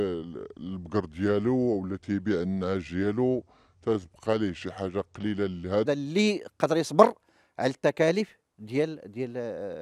البقر ديالو ولا تيبيع النعاج ديالو تتبقى ليه شي حاجه قليله لهذا اللي قدر يصبر على التكاليف ديال ديال آه،